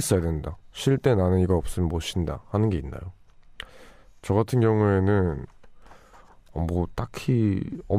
있어야 된다. 쉴 때 나는 이거 없으면 못 쉰다 하는 게 있나요? 저 같은 경우에는 어, 뭐 딱히